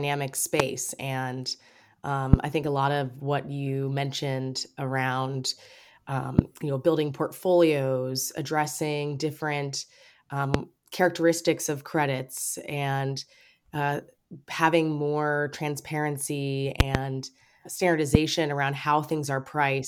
dynamic space. And um, I think a lot of what you mentioned around, um, you know, building portfolios, addressing different um, characteristics of credits, and uh, having more transparency and standardization around how things are priced.